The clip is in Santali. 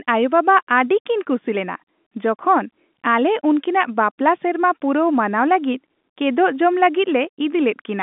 ᱟᱭᱳᱼᱵᱟᱵᱟ ᱟᱹᱰᱤ ᱠᱤᱱ ᱠᱩᱥᱤ ᱞᱮᱱᱟ ᱡᱚᱠᱷᱚᱱ ᱟᱞᱮ ᱩᱱᱠᱤᱱᱟᱜ ᱵᱟᱯᱞᱟ ᱥᱮᱨᱢᱟ ᱯᱩᱨᱟᱹᱣ ᱢᱟᱱᱟᱣ ᱞᱟᱹᱜᱤᱫ ᱠᱮᱫᱳᱜ ᱡᱚᱢ ᱞᱟᱹᱜᱤᱫ ᱞᱮ ᱤᱫᱤ ᱞᱮᱫ ᱠᱤᱱᱟ